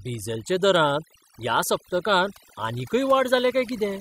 डिझेलच्या दरांत ह्या सप्तकांत आनीकय वाड जाल्या काय कितें?